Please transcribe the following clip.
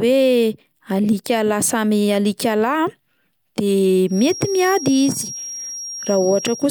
hoe alika lahy samy alika lahy a de mety miady izy, raha ohatra kosa